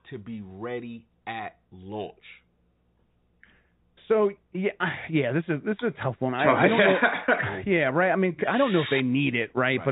to be ready at launch? So yeah, yeah, this is this is a tough one. I, I don't yeah. know. yeah, right. I mean, I don't know if they need it, right? right. But